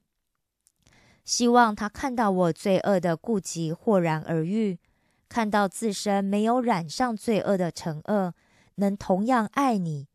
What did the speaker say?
希望他看到我罪恶的顾及豁然而愈，看到自身没有染上罪恶的惩恶，能同样爱你，